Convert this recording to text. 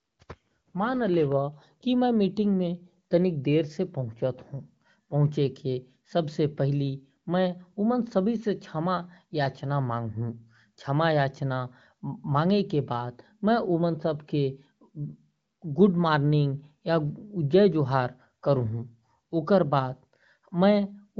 कहीं मीटिंग में मैं लेट से पहुंचे तो मैं क्षमा मांगू और सब ला लेट होए के कारण बता हूं और सब ल जय जोहार बोलके मीटिंग ला ज्वाइन